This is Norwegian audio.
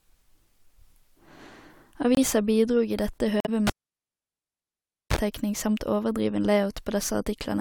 Avisa bidrog i dette høvet karikaturteikning, samt overdriven layout, på desse artiklane.